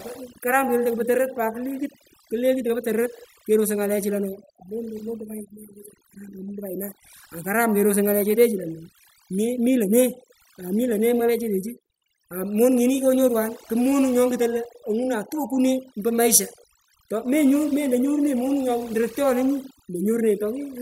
karam kelutoi kopo torot pat kulekut kulekut kopo torot kerosoi ngalechu loi no mombo kayuna nyochara karam pat mombo kayuna akaram kerosoi, ngale chetechu lo no mi lone ami lone ngalechetechu amonungini konyorwanu kumonung nyonguton lo onguna tokune mpo maisha tome menyoorunenyi monung nyoruptonunu menyorunenyi tokisowunyi